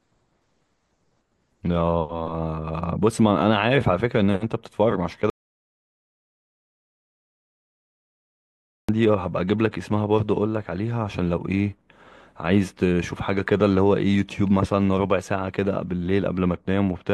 اه بص ما انا عارف على فكره ان انت بتتفرج عشان كده دي اه، هبقى اجيب لك اسمها برضه اقول لك عليها عشان لو ايه عايز تشوف حاجه كده اللي هو ايه يوتيوب مثلا ربع ساعه كده بالليل قبل ما تنام وبتاع